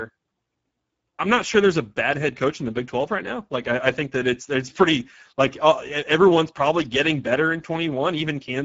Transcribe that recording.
I'm not sure there's a bad head coach in the Big 12 right now. Like I, I think that it's it's pretty like uh, everyone's probably getting better in 21, even Kansas,